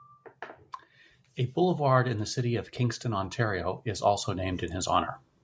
A boulevard in the city of Kingston, Ontario, is also named in his honour.